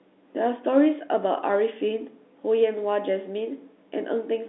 there are stories about Arifin Ho Yen Wah Jesmine and Ng Teng